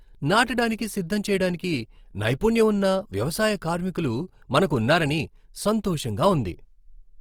నాటడానికి సిద్ధం చేయడానికి నైపుణ్యం ఉన్న వ్యవసాయ కార్మికులు మనకు ఉన్నారని సంతోషంగా ఉంది.